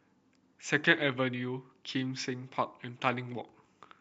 Second Avenue Kim Seng Park and Tanglin Walk